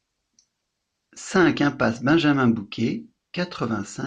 cinq impasse Benjamin Bouquet, quatre-vingt-cinq,